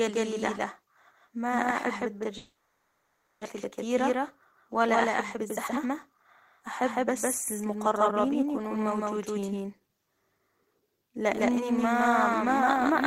قليلة، ما أحب التجمعات الكثيرة، ولا أحب الزحمة، أحب بس المقربين يكونوا موجودين، لإني